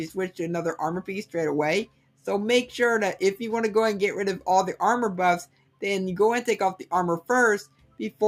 you switch to another armor piece straight away. So make sure that if you want to go and get rid of all the armor buffs, then you go and take off the armor first before